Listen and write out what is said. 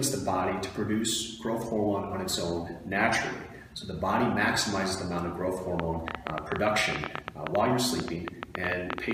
the body to produce growth hormone on its own naturally. So the body maximizes the amount of growth hormone uh, production uh, while you're sleeping, and